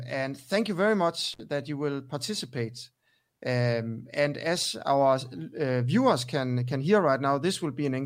and thank you very much that you will participate. Um, and as our uh, viewers can, can hear right now, this will be in